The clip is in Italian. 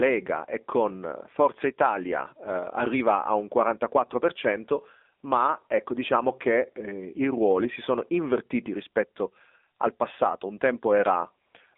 Lega e con Forza Italia eh, arriva a un 44%, ma ecco diciamo che eh, i ruoli si sono invertiti rispetto al passato. Un tempo era